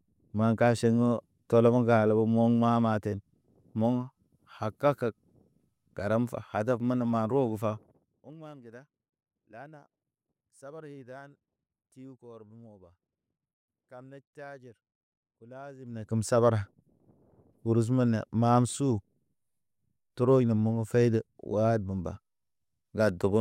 ma ka ʃḛŋ o, tolo ge ŋgalo mɔŋ ma ma te. Mɔŋa haka kek garam pa hadab ma ne ma ro ge ha, uŋ ma geda laa na, sabari hi dan. Tihu kɔr ge moba, kam nek tajir ulaazim ne kem sabara. Guruzu men ne mam su tero in ne moŋgo feyde, wa dumba ŋga dogon